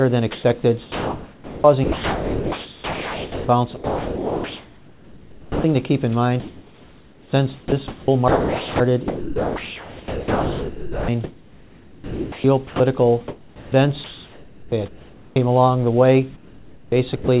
than expected, so that causing stock index futures to bounce off of the lows. One thing to keep in mind, since this bull market started in March of 2009, the geopolitical events that came along the way basically